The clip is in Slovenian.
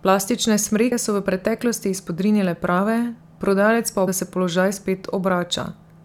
Plastične smreke so v preteklosti izpodrinile prave, prodajalec pa da se položaj spet obrača.